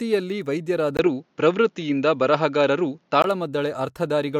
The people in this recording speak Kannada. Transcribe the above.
ವೃತ್ತಿಯಲ್ಲಿ ವೈದ್ಯರಾದರೂ ಪ್ರವೃತ್ತಿಯಿಂದ ಬರಹಗಾರರೂ ತಾಳಮದ್ದಳೆ ಅರ್ಥಧಾರಿಗಳೂ